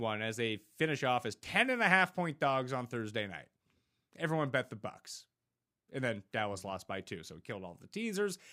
one as they finish off as 10 and a half point dogs on Thursday night. Everyone bet the Bucks. And then Dallas lost by two. So it killed all the teasers,